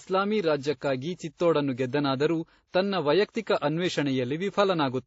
ಇಸ್ಲಾಮೀ ರಾಜ್ಯಕ್ಕಾಗಿ ಚಿತ್ತೋಡನ್ನು ಗೆದ್ದನಾದರೂ ತನ್ನ ವೈಯಕ್ತಿಕ ಅನ್ವೇಷಣೆಯಲ್ಲಿ ವಿಫಲನಾಗುತ್ತಾನೆ.